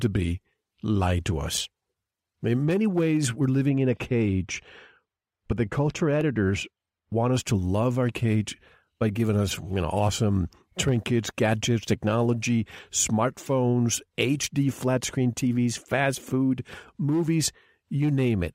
to be lie to us. In many ways, we're living in a cage, but the culture editors want us to love our cage by giving us you know awesome trinkets, gadgets, technology, smartphones, HD flat screen TVs, fast food, movies, you name it.